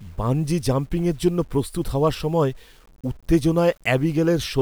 bungee জাম্পিংয়ের জন্য প্রস্তুত হওয়ার সময় উত্তেজনায় অ্যাবিগালের